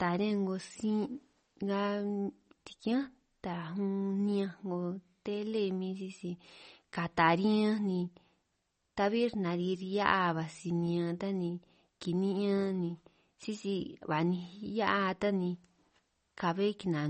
riñan 'ngo sin' nga tikián taj unn niñanj 'ngo tele min sisi kataj riñanj, ni ta'bír narir hia'a ba sinin ñan ta kini'ñan ni sisi ba 'ninj hia'aj ta ni, ka'bbe kinano